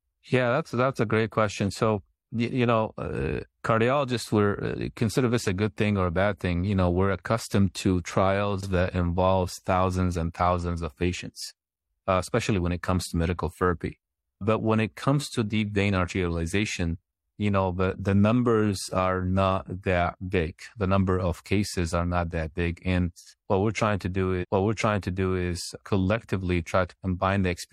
yeah, that's that's a great question. So you, know, uh, cardiologists were uh, consider this a good thing or a bad thing. You know, we're accustomed to trials that involves thousands and thousands of patients, uh, especially when it comes to medical therapy. But when it comes to deep vein arterialization, you know, the, the numbers are not that big. The number of cases are not that big. And what we're trying to do is collectively try to combine the